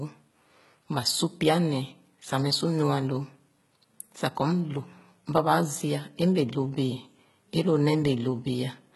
wo, ba su pya nēē sah meh su nua lōō sah kɔ m’lò ba bāā zi’a é m’bēē lō bēē é ló nēē m’bēē lɛ̄ bēē ā.